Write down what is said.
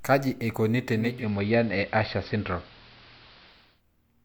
Kaji eikoni tenejunguni emoyian e Usher syndrome?